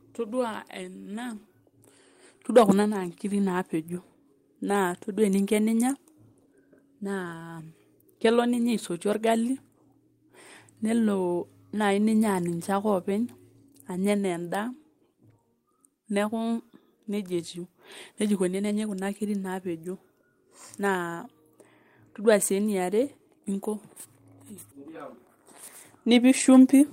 ena, itodua kuna naa inkiri naapejo, naa itodua eniinko teninya kelo nenyai oshi olgali, nelo naii ninya aa ninche ake oopeny, anya enaa endaa neaku neja etiu, neja eikoni tenenyai kuna kiri naapejo, naa itodua sii neare ninko, nipiki shumbi